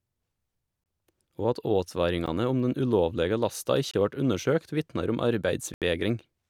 Og at åtvaringane om den ulovlege lasta ikkje vart undersøkt, vitnar om arbeidsvegring.